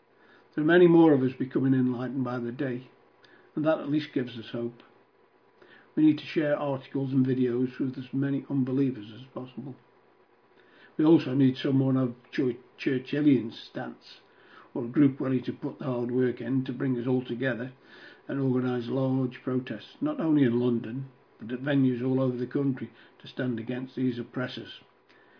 There are many more of us becoming enlightened by the day, and that at least gives us hope. We need to share articles and videos with as many unbelievers as possible. We also need someone of Churchillian stance, or a group ready to put the hard work in to bring us all together and organise large protests, not only in London, at venues all over the country to stand against these oppressors.